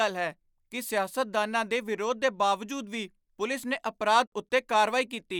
ਗੱਲ ਹੈ ਕਿ ਸਿਆਸਤਦਾਨਾਂ ਦੇ ਵਿਰੋਧ ਦੇ ਬਾਵਜੂਦ ਵੀ ਪੁਲਿਸ ਨੇ ਅਪਰਾਧ ਉੱਤੇ ਕਾਰਵਾਈ ਕੀਤੀ!